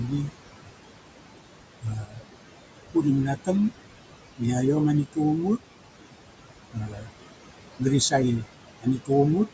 bangagi. Ba, uri manatam ba yayom ani tuqum ut, ba ngari saqe. Ani tuqum ut